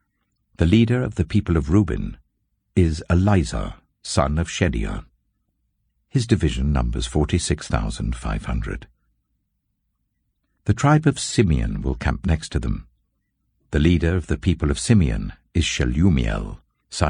The leader of the people of Reuben is Elizur, son of Shedeur. His division numbers 46,500. The tribe of Simeon will camp next to them. The leader of the people of Simeon is Shelumiel, son